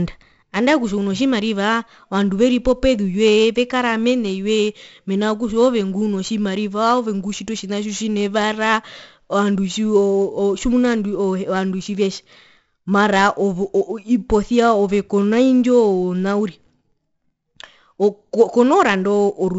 andae kutja uno tjimarivaa ovandu veri popezu yoyee vekara popezu yoye mena rokutja oove nguno tjimariva oove ngutjita otjina tjitjinevara ovandu tjivee ovandu tjivetja mara oo oo posia kona indjo oona kono randa